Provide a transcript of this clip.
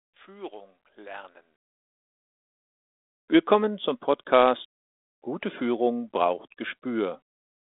Führung lernen. Willkommen zum Podcast Gute Führung braucht Gespür.